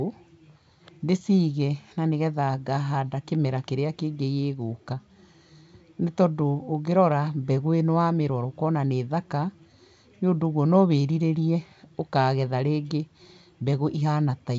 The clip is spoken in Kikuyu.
ndĩcige na nĩgetha ngahanda kĩmera kĩrĩa kĩngĩ gĩgũka nĩ tondũ ũngĩrora warora mbegũ ĩno ũkona nĩthaka nĩ ũndũ ũguo no wĩrirĩrie ũkagetha rĩngĩ mbegũ ihana ta